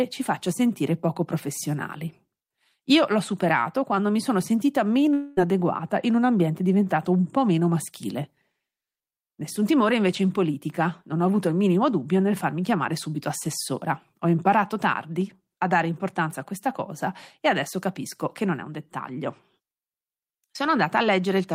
ci faccia sentire poco professionali. Io l'ho superato quando mi sono sentita meno inadeguata in un ambiente diventato un po' meno maschile. Nessun timore invece in politica, non ho avuto il minimo dubbio nel farmi chiamare subito assessora. Ho imparato tardi, a dare importanza a questa cosa e adesso capisco che non è un dettaglio. Sono andata a leggere il